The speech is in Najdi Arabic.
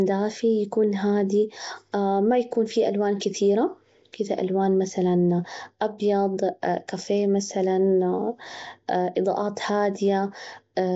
دافي، يكون هادي، ما يكون فيه ألوان كثيرة كده، ألوان مثلاً أبيض، اكافيه مثلا، إضاءات هادية،